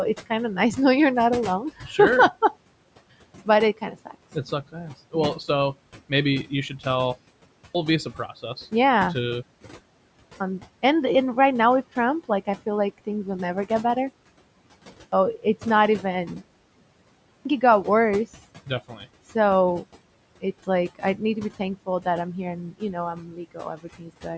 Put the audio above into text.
it's kind of nice knowing you're not alone. Sure. but it kind of sucks. It sucks ass. Well, so maybe you should tell the whole visa process. Yeah. To on. And and right now with Trump, like I feel like things will never get better. So it's not even. think it got worse. Definitely. So it's like I need to be thankful that I'm here and you know I'm legal. Everything's good.